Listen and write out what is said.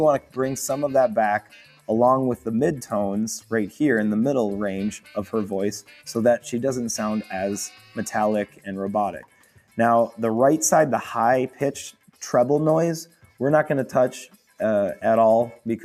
want to bring some of that back along with the midtones right here in the middle range of her voice so that she doesn't sound as metallic and robotic. Now, the right side, the high pitched treble noise, we're not gonna touch uh, at all